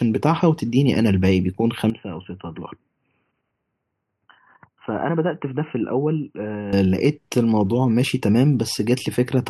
بتاعها وتديني انا الباقي بيكون 5 او 6 دولار فانا بدات في ده في الاول آه لقيت الموضوع ماشي تمام بس جات لي فكره طب